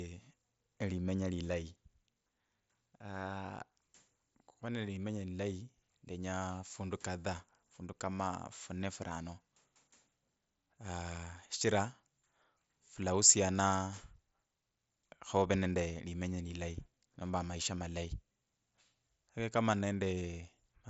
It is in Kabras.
elimenya lilayi aa khuva nende elimenya lilayi khumenya fundu kadaa fundu kam fune furano. shichira fulahusia khove nende limenya lilayi nomba amaisha malayi khuve kama nende